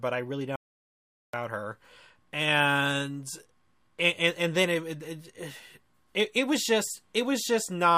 but I really don't about her and and and then it, it it, it was just it was just not